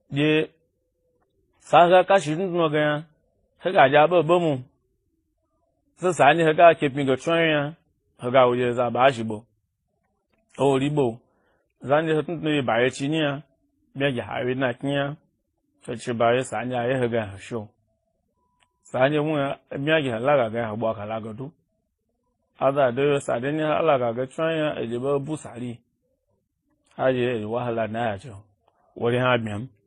ɗye sa hega ka shi e tnu tnu ge yna hega ɗye aɓe ɓe mwo, se sa hega ke pmyi ge chnuawyi yna hega wo ɗye eze ɓa zhi ɓe ẻ wori ɓe, za nɗye he tnu tnu yi ba yechi nyi yna, bmya gi ha wye dna kyna he chi ba ye sa nɗye a ye he ge yna he shi’o san dye muhni ɓmya gi he lag age yna he ɓwa gala ge du. Azado yi’o sa nɗye ha laga ye chnuawyi yna aɗye eɓe bu sari ha ɗye a ɗye wa he la dna e yaje wori han bmya m.